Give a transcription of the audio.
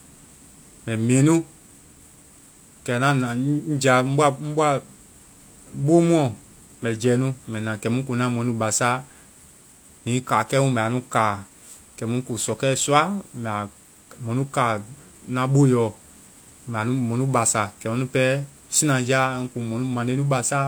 Mɛ miiɛ nu. Kɛ na na ŋ ja, ŋ bɔa bo muɔ. Mɛ jɛ nu. Mɛ na kɛmu ŋ kuŋ na mɔɛ nu basaa. Hiŋi kaakɛ mu, mɛ a nu kaa. Kɛmu ŋ kuŋ sɔkɛ sɔ mɛ mɔnu kaa na boeɔ. Mɛ anu-mɔnu basaa kɛmu ŋ pɛ sinajáa, anu kuŋ mɔnu mande nu basaa,